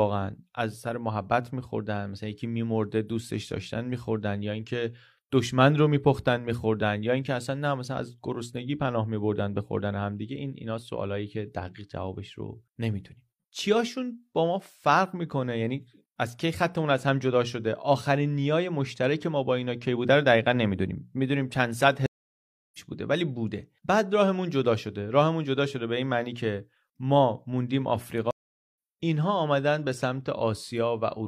واقعا از سر محبت میخوردن مثلا یکی میمرده دوستش داشتن میخوردن یا اینکه دشمن رو میپختن میخوردن یا اینکه اصلا نه مثلا از گرسنگی پناه میبردن به خوردن همدیگه این اینا سوالایی که دقیق جوابش رو نمیدونیم چیاشون با ما فرق میکنه یعنی از کی خطمون از هم جدا شده آخرین نیای مشترک ما با اینا کی بوده رو دقیقا نمیدونیم میدونیم چند صد بوده ولی بوده بعد راهمون جدا شده راهمون جدا شده به این معنی که ما موندیم آفریقا اینها آمدن به سمت آسیا و